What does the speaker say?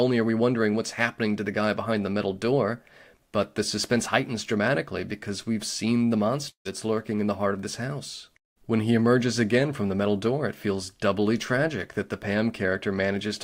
only are we wondering what's happening to the guy behind the metal door, but the suspense heightens dramatically because we've seen the monster that's lurking in the heart of this house. When he emerges again from the metal door, it feels doubly tragic that the Pam character manages to